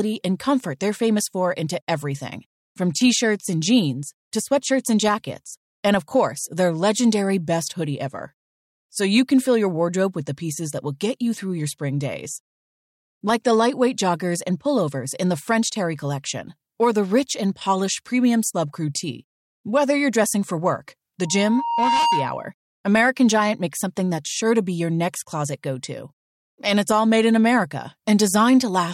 and comfort they're famous for into everything, from t shirts and jeans to sweatshirts and jackets, and of course, their legendary best hoodie ever. So you can fill your wardrobe with the pieces that will get you through your spring days. Like the lightweight joggers and pullovers in the French Terry collection, or the rich and polished premium Slub Crew tee. Whether you're dressing for work, the gym, or happy hour, American Giant makes something that's sure to be your next closet go to. And it's all made in America and designed to last